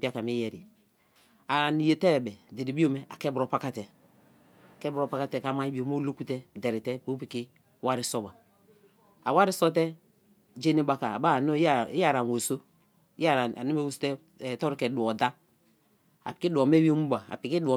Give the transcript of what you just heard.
mbiaka me ye-ai. ara ni ye-il te-e be dedebio me ake bro paka te. a ke bro paka te ke ama-e bio mu oloku te derei te bo piki wari sor ba. a wari sorte. ja-ene beka a bai no ya-a ani wor so. ya ani me worso te ke duo da. apiki duo